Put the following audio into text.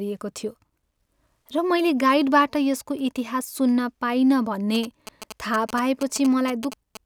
भरिएको थियो, र मैले गाइडबाट यसको इतिहास सुन्न पाइनँ भन्ने थाहा लागेपछि मलाई दुःख